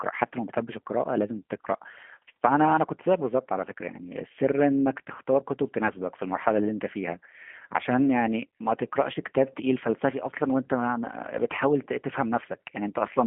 حتى لو ما بتحبش القراءة لازم تقرأ فأنا أنا كنت زيك بالظبط على فكرة يعني السر إنك تختار كتب تناسبك في المرحلة اللي أنت فيها عشان يعني ما تقرأش كتاب تقيل فلسفي أصلا وأنت ما ما- بتحاول ت- تفهم نفسك يعني أنت أصلا